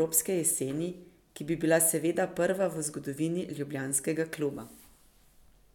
evropske jeseni, ki bi bila seveda prva v zgodovini ljubljanskega kluba.